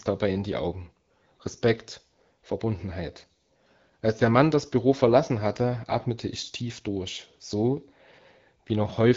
dabei in die Augen. Respekt, Verbundenheit. Als der Mann das Büro verlassen hatte, atmete ich tief durch, so wie noch häufig